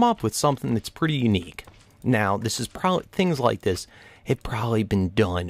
up with something that's pretty unique. Now, this is probably things like this it probably been done